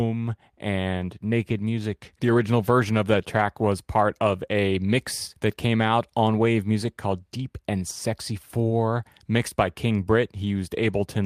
Om and Naked Music. The original version of that track was part of a mix that came out on Wave Music called Deep and Sexy 4, mixed by King Britt. He used Ableton